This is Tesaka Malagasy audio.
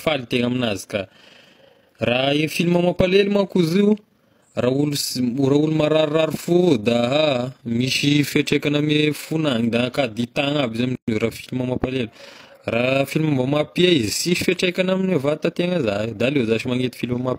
e tegna aminazy ka, raha e film mampalaelo manko izy io raha olo sy- m- raha olo mararirary fo avao da aaah misy fihatraikany ame fony agny, da hanka ditagna aby io raha film mampaleolo, raha film mba mampihehy izy sisy fihatraikany amin'ny vatan-tegna za, da aleo zashy magnety film